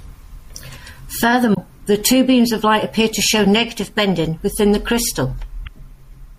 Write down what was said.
Furthermore, the two beams of light appear to show negative bending within the crystal.